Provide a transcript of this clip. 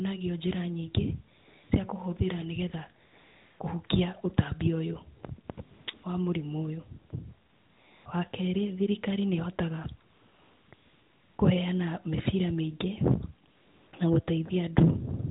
nĩmonagio na njĩra nyingĩ cia kũhũthĩra kũhukia ũtambi ũyũ wa mũrimũ ũyũ wa kere thirikari nĩ hotaga kũheana mĩbira mĩingĩ na gũteithia andũ.